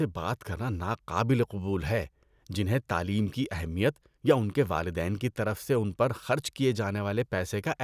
بات کرنا ناقابل قبول ہے جنہیں تعلیم کی اہمیت یا ان کے والدین کی طرف سے ان پر خرچ کیے جانے والے پیسے کا